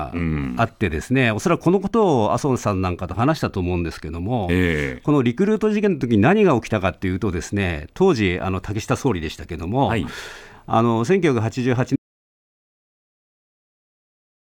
あって、ですね、うん、おそらくこのことを麻生さんなんかと話したと思うんですけども、えこのリクルート事件の時に何が起きたかっていうと、ですね当時、あの竹下総理でしたけども、はいあの1988